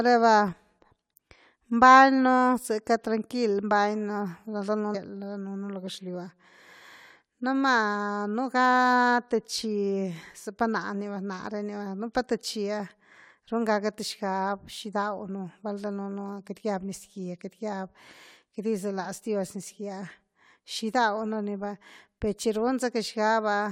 va mbañnu zeca tranqui mbañnula danuunu bxel la danunu lo gëxlyw ah, numá nú ga th bchi, zapa náh ni va na’re ni va, núpa th bchiah rungaga th xgab xi gidawnu danunu val queity guiab niz gye, queity giabqueity gisalaz dios nizgye ah xigidaunu ni va, per chi run zacka xgab ah,